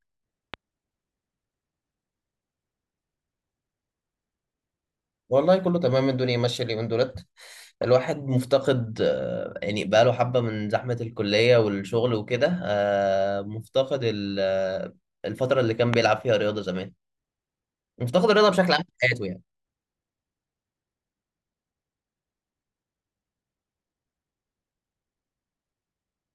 والله كله تمام الدنيا ماشيه اليومين دولت الواحد مفتقد آه، يعني بقاله حبه من زحمه الكليه والشغل وكده آه، مفتقد ال- آه، الفتره اللي كان بيلعب فيها رياضه زمان مفتقد الرياضه بشكل عام في حياته يعني